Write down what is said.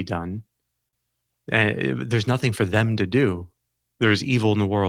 done, and eh, there's nothing for them to do? There's evil in the world.